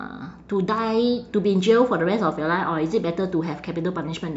to die to be in jail for the rest of your life or is it better to have capital punishment